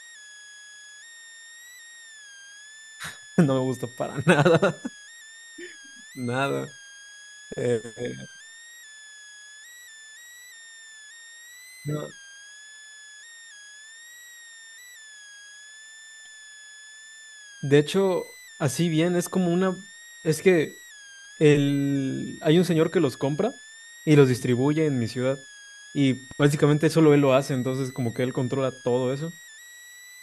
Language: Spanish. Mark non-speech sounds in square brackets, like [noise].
[laughs] no me gusta para nada, [laughs] nada. Eh, no, De hecho, así bien, es como una, es que el, hay un señor que los compra y los distribuye en mi ciudad y básicamente solo él lo hace, entonces como que él controla todo eso.